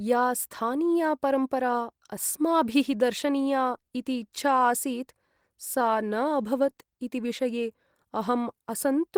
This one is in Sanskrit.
या स्थानीया परम्परा अस्माभिः दर्शनीया इति इच्छा आसीत् सा न अभवत् इति विषये अहं